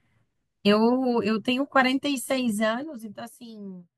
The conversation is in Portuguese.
eu, eu tenho 46 anos, então, assim.